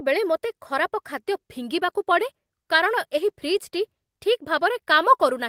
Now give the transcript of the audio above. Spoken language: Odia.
ମୋତେ ଖରାପ ଖାଦ୍ୟ ଫିଙ୍ଗିବାକୁ ପଡ଼େ କାରଣ ଏହି ଫ୍ରିଜ୍‌‌ଟି ଠିକ୍ ଭାବରେ କାମ କରୁନାହିଁ,